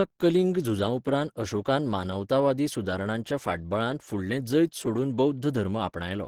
कलिंग झुजा उपरांत अशोकान मानवतावादी सुदारणांच्या फाटबळांत फुडलें जैत सोडून बौध्द धर्म आपणायलो.